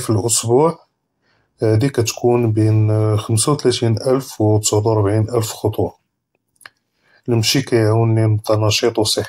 פי לאסבוע האדי כתכון בין חמס ותלתין אלף ותסע וורבעין אלף חטווא, אלמשי כיעאוני נבקא נשיט